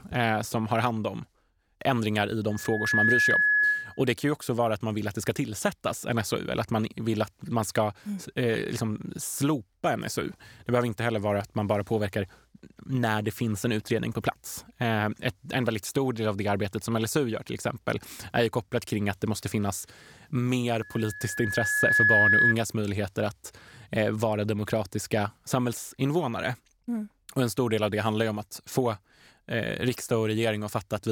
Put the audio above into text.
eh, som har hand om ändringar i de frågor som man bryr sig om. Och det kan ju också vara att man vill att det ska tillsättas en SOU eller att man vill att man ska mm. eh, liksom slopa en SOU. Det behöver inte heller vara att man bara påverkar när det finns en utredning på plats. Eh, ett, en väldigt stor del av det arbetet som LSU gör till exempel är ju kopplat kring att det måste finnas mer politiskt intresse för barn och ungas möjligheter att eh, vara demokratiska samhällsinvånare. Mm. Och en stor del av det handlar ju om att få eh, riksdag och regering att fatta att vi